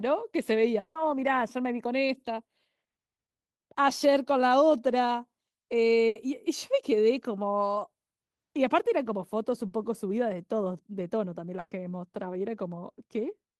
¿no? Que se veía, no, mirá, ayer me vi con esta, ayer con la otra. Eh, y, y yo me quedé como. Y aparte eran como fotos un poco subidas de todos, de tono también las que me mostraba. Y era como, ¿qué?